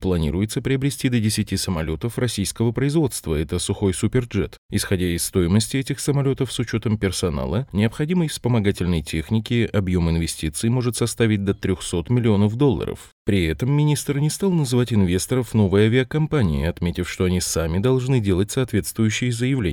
Планируется приобрести до 10 самолетов российского производства, это сухой суперджет. Исходя из стоимости этих самолетов с учетом персонала, необходимой вспомогательной техники объем инвестиций может составить до 300 миллионов долларов. При этом министр не стал называть инвесторов новой авиакомпании, отметив, что они сами должны делать соответствующие заявления.